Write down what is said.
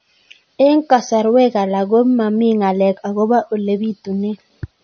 Eng' kasarwek alak ko mami ng'alek akopo ole pitunee